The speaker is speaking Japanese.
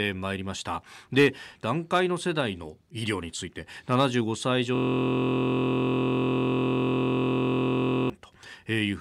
まいりました。で、段階の世代の医療について75歳以上年というふ